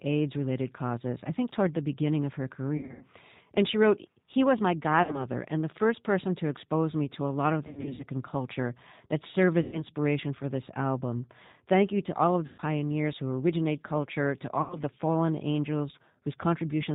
AIDS related causes, I think toward the beginning of her career. And she wrote, he was my godmother and the first person to expose me to a lot of the music and culture that serve as inspiration for this album. Thank you to all of pioneers who originate culture, to all the fallen angels whose contributions